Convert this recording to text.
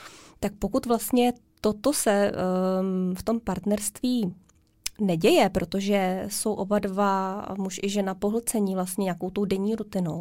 tak pokud vlastně toto se um, v tom partnerství neděje, protože jsou oba dva muž i žena pohlcení vlastně nějakou tou denní rutinou.